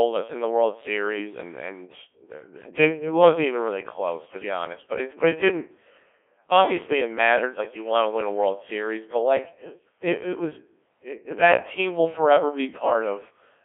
us in the World Series and and it uh, didn't it wasn't even really close to be honest, but it but it didn't obviously it mattered like you want to win a World Series, but like it, it was it, that team will forever be part of